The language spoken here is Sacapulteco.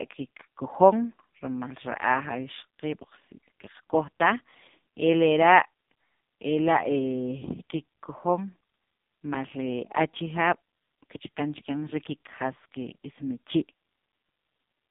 kikojon, rimal ra'aj aj ixqiib' qakoj taj e lera' ela' he kikojon mal achejaab' kichakan chikyan re kikjas kismichii'.